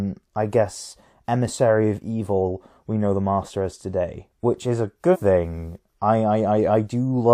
I guess emissary of evil we know the master as today, which is a good thing. I I I, I do love